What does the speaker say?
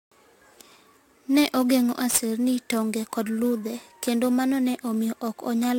Ne ogeng'o aserini, tonge, kod ludhe, kendo mano ne miyo ok onyal